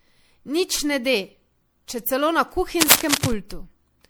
Nič ne de, če celo na kuhinjskem pultu.